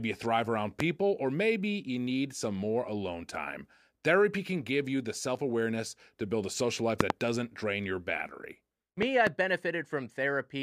you thrive around people, or maybe you need some more alone time. Therapy can give you the self awareness to build a social life that doesn't drain your battery. Me, I've benefited from therapy,